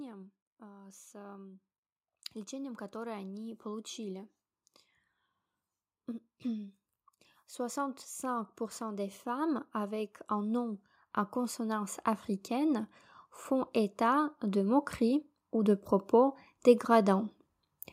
а, с лечением, которое они получили. 65% des femmes avec un nom à consonance africaine font état de moqueries ou de propos dégradants.